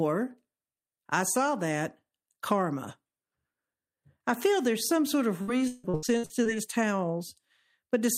Or, I saw that, karma. I feel there's some sort of reasonable sense to these towels but